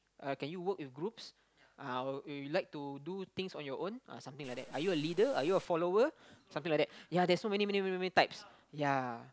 uh can you work in groups ah you you like to do things on your own or something like that are you a leader are you a follower something like that ya there's so many many many many types ya